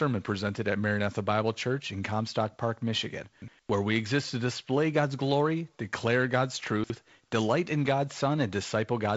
sermon presented at Maranatha Bible Church in Comstock Park, Michigan, where we exist to display God's glory, declare God's truth, delight in God's Son, and disciple God's